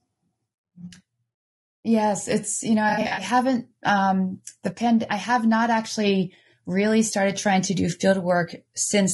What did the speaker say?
Yes, it's you know I, I haven't um, the pand I have not actually really started trying to do field work since